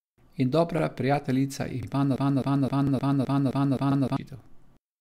In dobra prijateljica ima na rešitev.